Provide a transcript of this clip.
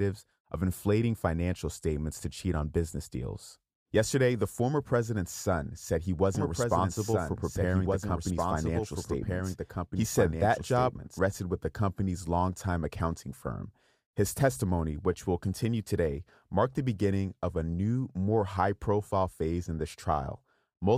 of inflating financial statements to cheat on business deals. Yesterday, the former president's son said he wasn't responsible for preparing the company's financial statements. He said that job rested with the company's longtime accounting firm. His testimony, which will continue today, marked the beginning of a new, more high profile phase in this trial.